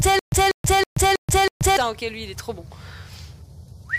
Putain, ok, lui il est trop bon.